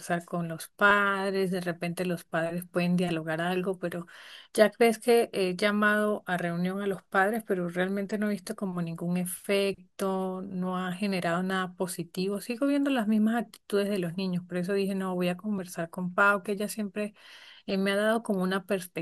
con los padres, de repente los padres pueden dialogar algo, pero... ya ves que he llamado a reunión a los padres, pero realmente no he visto como ningún efecto, no ha generado nada positivo. Sigo viendo las mismas actitudes de los niños, por eso dije, no, voy a conversar con Pau, que ella siempre eh, me ha dado como una perspectiva